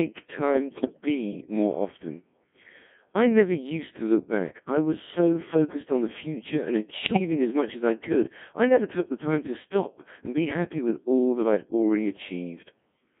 Take Time to Be More Often. I never used to look back. I was so focused on the future and achieving as much as I could, I never took the time to stop and be happy with all that I'd already achieved.